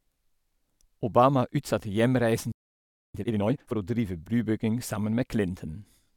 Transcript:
Obama utsatte hjemreisen til Illinois for å drive brubygging sammen med Clinton.